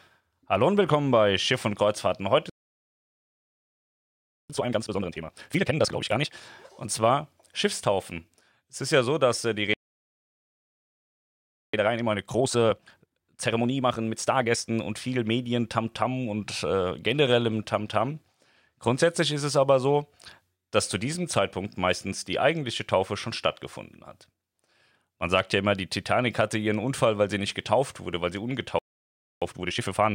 Hallo und willkommen bei Schiff und Kreuzfahrten. Heute zu einem ganz besonderen Thema. Viele kennen das, glaube ich, gar nicht. Und zwar Schiffstaufen. Es ist ja so, dass äh, die Reedereien immer eine große Zeremonie machen mit Stargästen und viel Medientamtam und äh, generellem Tamtam. Grundsätzlich ist es aber so, dass zu diesem Zeitpunkt meistens die eigentliche Taufe schon stattgefunden hat. Man sagt ja immer, die Titanic hatte ihren Unfall, weil sie nicht getauft wurde, weil sie ungetauft wurde. Schiffe fahren